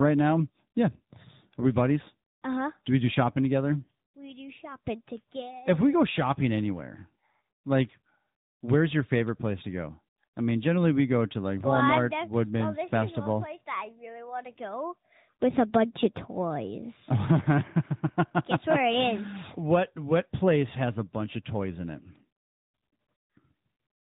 right now, yeah. Are we buddies? Uh huh. Do we do shopping together? do shopping together. If we go shopping anywhere, like, where's your favorite place to go? I mean, generally we go to like well, Walmart, Woodman's well, this Festival. Is one place that I really want to go with a bunch of toys. Guess where it is? What what place has a bunch of toys in it?